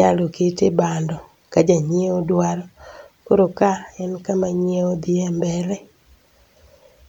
minyalo kete bando ka janyieo dwaro, koro ka en kama nyieo dhi mbele